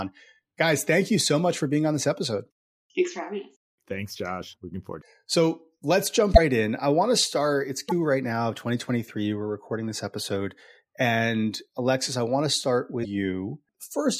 on. Guys, thank you so much for being on this episode. Thanks for having us. Thanks, Josh. Looking forward So let's jump right in. I want to start. It's Q2 right now, of 2023. We're recording this episode and Alexis, I want to start with you. First